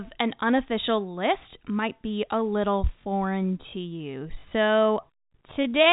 an unofficial list might be a little foreign to you. So, today